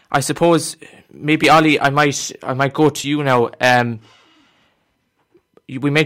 I suppose maybe, Ollie, I might, I might go to you now. Um, we